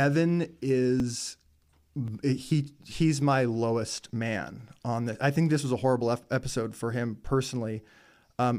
Devin is he he's my lowest man on the. I think this was a horrible ep- episode for him personally. Um,